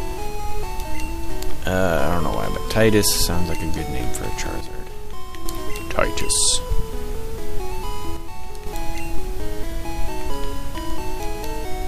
Uh, I don't know why, but Titus sounds like a good name for a Charizard.